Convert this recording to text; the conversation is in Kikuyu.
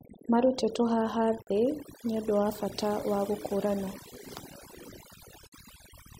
Marutĩtwo haha thĩ nĩũndũ wa bata wa gũkũũrana